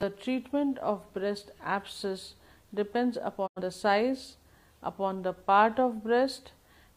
The treatment of breast abscess depends upon the size, upon the part of breast